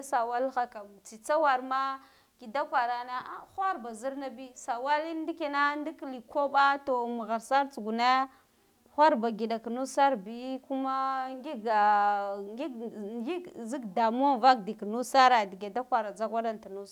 sawaha kam tsitsa warma kida kwarane a wharba zirnabi sawalin ndikina dik di kwaɓa to mugha sar tsuguna wharba giɗa ka nus sarbi kuma ngiga ngik, ngik, zik damu an vak di knus sare dige da kwara jhagwada an ta nusa